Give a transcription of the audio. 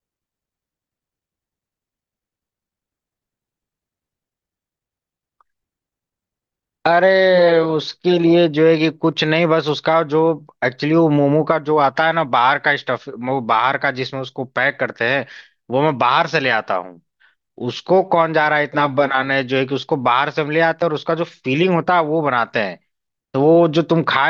अरे उसके लिए जो है कि कुछ नहीं बस उसका जो एक्चुअली वो मोमो का जो आता है ना बाहर का स्टफ वो बाहर का जिसमें उसको पैक करते हैं वो मैं बाहर से ले आता हूँ उसको कौन जा रहा है इतना बनाने जो है कि उसको बाहर से हम ले आते हैं और उसका जो फीलिंग होता है वो बनाते हैं तो वो जो तुम खाए